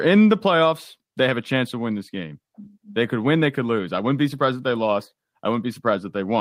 in the playoffs they have a chance to win this game. They could win, they could lose. I wouldn't be surprised if they lost. I wouldn't be surprised if they won.